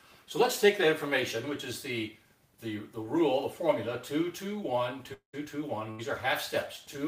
So let's take that information, which is the, the, the rule, the formula, 2, 2, 1, 2, 2, 2, 1. These are half steps, two